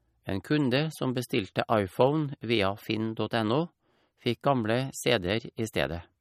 En kunde som bestilte iphone via finn.no fikk gamle cd-er i stedet.